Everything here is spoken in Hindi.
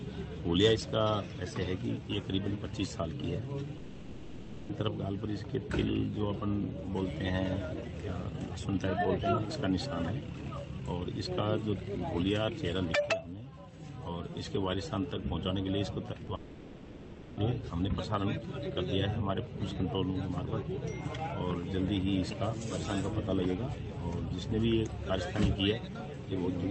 बोलिया इसका ऐसे है कि ये करीबन 25 साल की है तरफ गाल पर इसके तिल जो अपन बोलते हैं या सुनता टाइप बोलते हैं इसका निशान है और इसका जो भोलिया चेहरा लिखा हमने और इसके वारिसान तक पहुंचाने के लिए इसको लिए हमने प्रसारण कर दिया है हमारे पुलिस कंट्रोल रूम के मार्फत और जल्दी ही इसका वारिसान का पता लगेगा और जिसने भी ये कार्यस्थानी की है ये बहुत